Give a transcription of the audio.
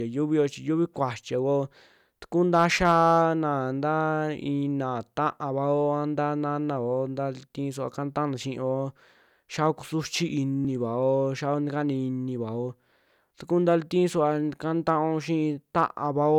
ya yuvii yo'o chi yuvii kuachivao taku ntaa xia'ana ntaa inaa na taavao, un taa nanavao nta loo tii suva kanitaana xio xiao kusuchi inivao xiao ntikanini vao, ta kuu nta loo ti'isuva kani taao xi'i ta'avao